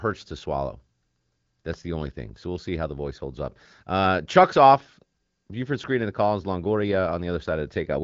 hurts to swallow. That's the only thing. So we'll see how the voice holds up. Uh, Chuck's off. Buford screening the calls. Longoria on the other side of the takeout